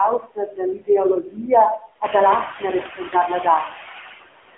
caussa dall’ideologia e dall’atgna responsabladad.